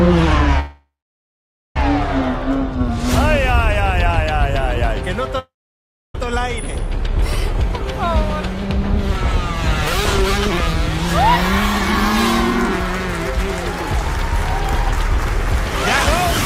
Ay, ay, ay, ay, ay, ay, ay. Que noto noto el aire. Por favor.